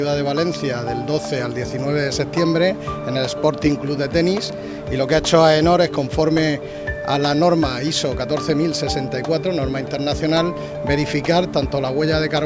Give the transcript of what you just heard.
ciudad de Valencia del 12 al 19 de septiembre en el Sporting Club de Tenis. Y lo que ha hecho AENOR es conforme a la norma ISO 14064, norma internacional, verificar tanto la huella de